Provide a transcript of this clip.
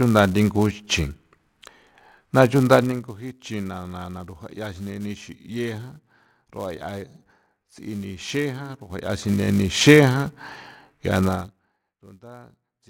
chunda thingu chjin na chunda ninguji chi na na xrajuaya sineni xi'ie jan xruaya ts'ini xejan xrajuaya sineni xejan ya na tunda